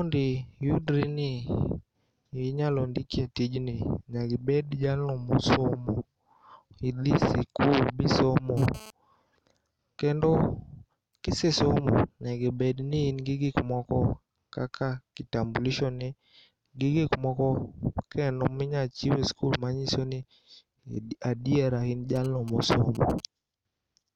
mondiyudri ni inyalondiki e tijni nyakibed jalno mosomo. Idhi sikul bisomo. Kendo kisesomo nego obedni ingi gikmoko kaka kitamblishoni gi gikmoko kendo mi inyachiwe skul manyisoni adiera in jalno mosomo.